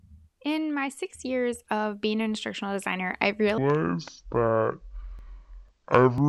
In my six years of being an instructional designer, I've realized that everyone